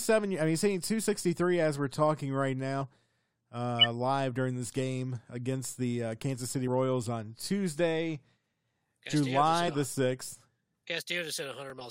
I mean, he's hitting 263 as we're talking right now, uh, live during this game against the uh, Kansas City Royals on Tuesday. July the 6th. Castellanos hit 100 miles